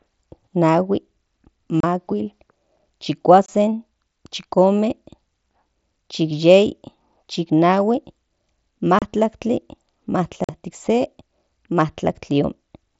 nahui makuil chikuase chikome chikyei chiknahui matlajtli matlajtlise matlajtliome